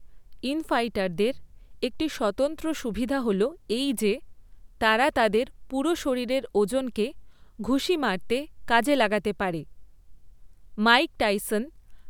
In ফাইটারদের একটি স্বতন্ত্র সুবিধা হল এই যে তারা তাদের পুরো শরীরের ওজনকে ঘুষি মারতে কাজে লাগাতে পারে। Mike Tyson